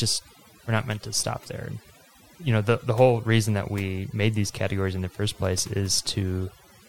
just we're not meant to stop there. And you know, the the whole reason that we made these categories in the first place is to